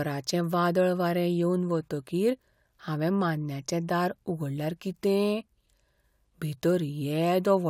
जोराचें वादळ वारें येवन वतकीर हांवें मान्न्याचें दार उगडल्यार कितें? भितर येदो